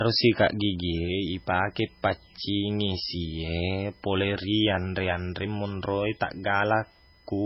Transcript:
sikaq gigi e ipake paccingi isi e pole ri anre-anre monro e taqgala ku